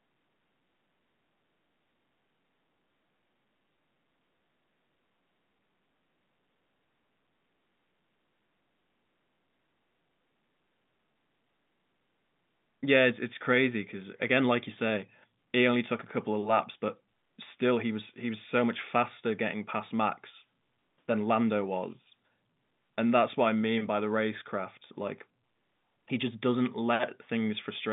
Yeah, it's it's crazy because again, like you say, he only took a couple of laps, but still he was he was so much faster getting past Max than Lando was. And that's what I mean by the racecraft. Like he just doesn't let things frustrate